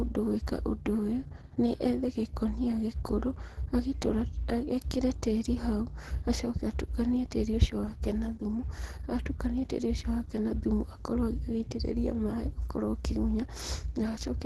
mũndũ gwĩka ũndũ ũyũ nĩ ethe gĩkunia gĩkũrũ agĩkĩre tĩri hau, acoke atukanie tĩri ũcio wake na thumu atukania tĩri wake na thumu akorwo agĩitĩrĩria maaĩ ũkorwo ũkĩgunya na acoke